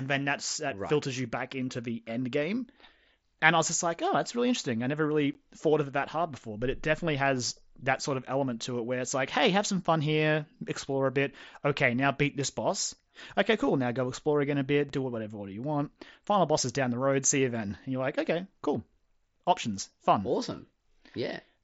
then that's that right. filters you back into the end game. And I was just like, oh, that's really interesting. I never really thought of it that hard before, but it definitely has that sort of element to it where it's like, hey, have some fun here, explore a bit. Okay, now beat this boss. Okay, cool. Now go explore again a bit, do whatever order you want. Final boss is down the road, see you then. And you're like, okay, cool. Options, fun. Awesome. Yeah.